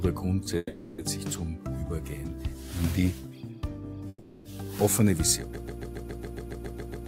grundsätzlich zum again in the Offene